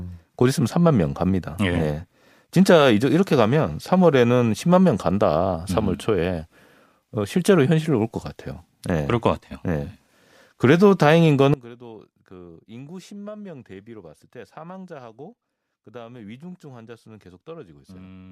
곧 있으면 3만 명 갑니다. 예. 예. 진짜 이렇게 가면 3월에는 10만 명 간다. 3월 음. 초에. 어, 실제로 현실로 올 것 같아요. 예. 그럴 것 같아요. 예. 그래도 다행인 거는 그래도 그 인구 10만 명 대비로 봤을 때 사망자하고 그 다음에 위중증 환자 수는 계속 떨어지고 있어요. 음.